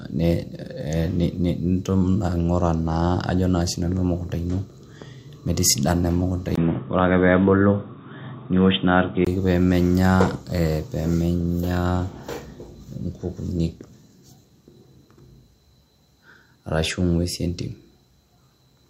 um nitum aing'ura naa ajo naa sinanu emukunda ino mitisidana emukunda ino. Ore ake peebulu niwosh ake irkeek pee menya ee pee menya nkukuuni arashu ng'uesi e ntim.